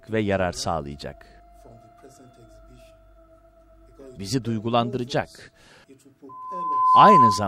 ve yarar sağlayacak. Bizi duygulandıracak. Aynı